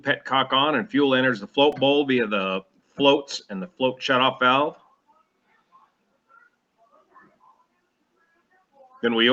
petcock on and fuel enters the float bowl via the floats and the float shutoff valve. Then we